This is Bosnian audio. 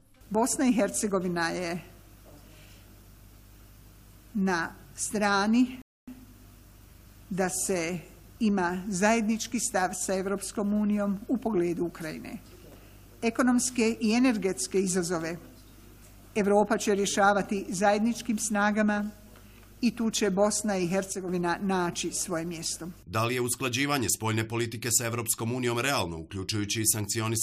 Bosna i Hercegovina je na strani da se ima zajednički stav sa Evropskom unijom u pogledu Ukrajine. Ekonomske i energetske izazove Evropa će rješavati zajedničkim snagama i tu će Bosna i Hercegovina naći svoje mjesto. Da li je usklađivanje spoljne politike sa Evropskom unijom realno, uključujući i sankcionisanje